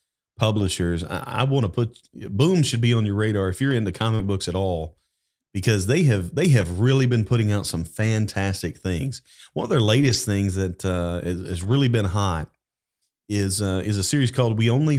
publishers, I, I want to put Boom should be on your radar if you're into comic books at all, because they have they have really been putting out some fantastic things. One of their latest things that uh, is, has really been hot is uh, is a series called "We Only